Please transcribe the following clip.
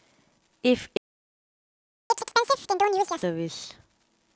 if it's expensive then don't use their service